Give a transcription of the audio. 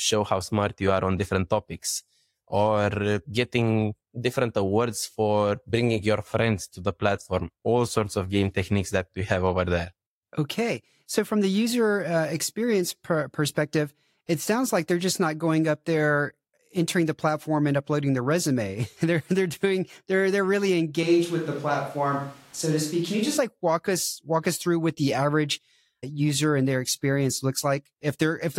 show how smart you are on different topics or getting different awards for bringing your friends to the platform, all sorts of game techniques that we have over there. Okay. So from the user uh, experience per- perspective, it sounds like they're just not going up there entering the platform and uploading their resume. they're they're doing they're they're really engaged with the platform, so to speak. Can you just like walk us walk us through what the average user and their experience looks like if they're if